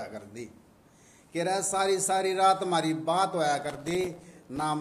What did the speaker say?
कर दी कह रहा सारी सारी रात मारी बात होया कर दी ना